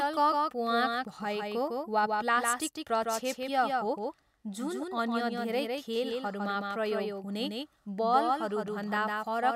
सटलकक प्वाँख भएको वा प्लास्टिक प्रक्षेप्य हो जुन अन्य धेरै खेलहरूमा प्रयोग हुने बलहरूभन्दा